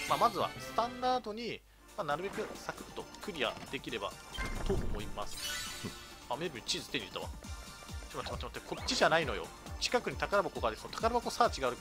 まあ、まずはスタンダードに、まなるべくサクッとクリアできればと思いますあメルビンチーズ手に入れたわちょっと待って待って待ってこっちじゃないのよ近くに宝箱があるそう宝箱サーチがある